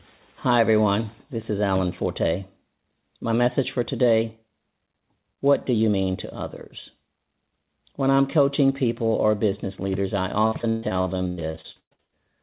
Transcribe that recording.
Hi, everyone. This is Alan Forte. My message for today What do you mean to others? When I'm coaching people or business leaders, I often tell them this